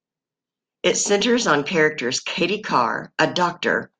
It centers on characters Katie Carr, a doctor,